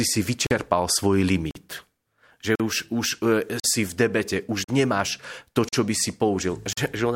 si vyčerpal svoj limit že už, už e, si v debete, už nemáš to, čo by si použil. Že, že ona